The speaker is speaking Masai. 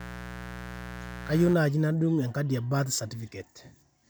kaiyieu naaji nadung enkadi e birth certificate